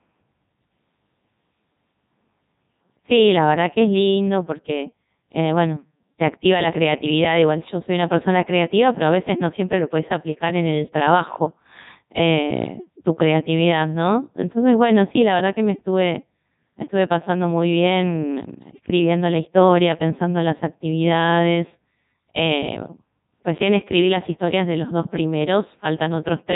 sí, la verdad que es lindo porque, eh, bueno, te activa la creatividad. Igual yo soy una persona creativa, pero a veces no siempre lo puedes aplicar en el trabajo. eh, tu creatividad, ¿no? Entonces, bueno, sí, la verdad que me estuve, estuve pasando muy bien escribiendo la historia, pensando las actividades. Eh, recién escribí las historias de los dos primeros, faltan otros